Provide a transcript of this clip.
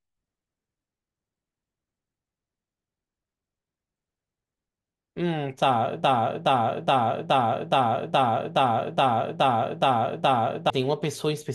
Hum, tá. tem uma pessoa em